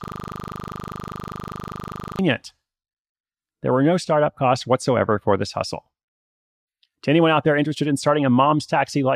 school convenient. There were no startup costs whatsoever for this hustle. To anyone out there interested in starting a mom's taxi like